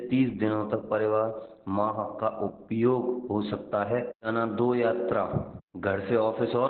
तीस दिनों तक परिवहन का उपयोग हो सकता है। रोज़ाना दो यात्रा घर से ऑफिस और